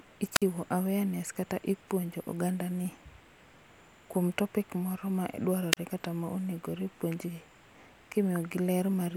ichiwo awareness kata ipuonjo oganda ni kuom topic moro ma dwarore kata ma onegore puonjgi. Kimiyogi ler mar